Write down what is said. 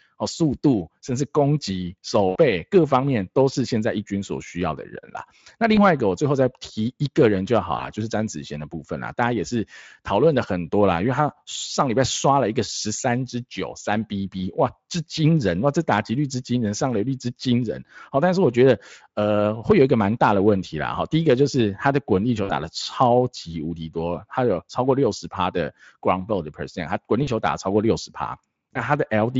哦，速度甚至攻击守备各方面都是现在一军所需要的人啦。那另外一个，我最后再提一个人就好就是詹子贤的部分啦。大家也是讨论的很多啦，因为他上礼拜刷了一个十三之九三 BB，哇，这惊人哇，这打击率之惊人，上垒率之惊人。好，但是我觉得呃，会有一个蛮大的问题啦。哈，第一个就是他的滚地球打的超级无敌多，他有超过六十趴的 ground ball percent，他滚地球打超过六十趴。他的 LD